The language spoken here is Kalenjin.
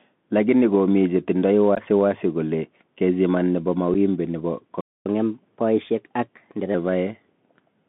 Lakini komi chetindo wasiwasi kole keziman nebo mawimbi nebo konge'em baishek ak nderevae.